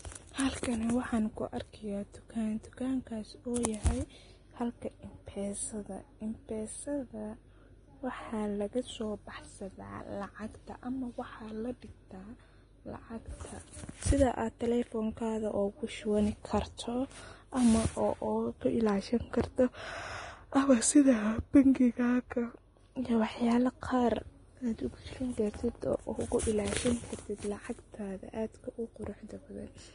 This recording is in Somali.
Halkani waxan kuu arkaya waa dukan, dukankas uyahay halka impesada, impesada waxa lasobaxsada lacagta ama waxa ladigta lacagta, sidhaa aad telefonkada ugu shubani karto ama ogu ilashani karto, ama sidaa bangigaga waxyala qaar aad ogu xirani kartit aad oguilashani karit lacagtada aadka uqurax badan